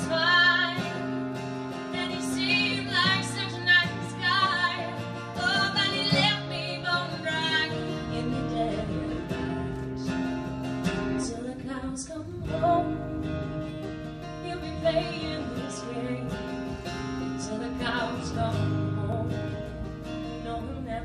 playing this game Till the cows come home No, we'll never